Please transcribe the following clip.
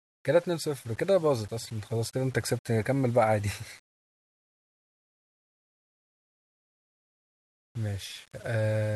كده 2-0 كده باظت اصلا خلاص كده انت كسبت كمل بقى عادي ماشي آه،